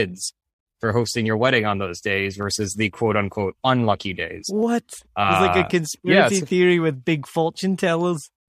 bids for hosting your wedding on those days versus the quote unquote unlucky days what it's like a uh, conspiracy yeah, theory with big fortune tellers